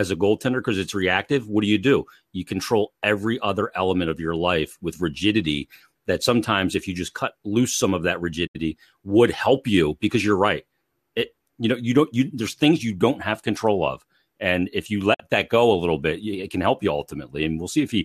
as a goaltender because it's reactive, what do you do? You control every other element of your life with rigidity that sometimes if you just cut loose some of that rigidity would help you because you're right. It you know, you don't you there's things you don't have control of. And if you let that go a little bit, it can help you ultimately. And we'll see if he